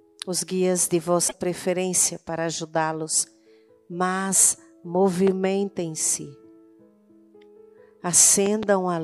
os guias de vossa preferência para ajudá-los, mas movimentem-se. Acendam a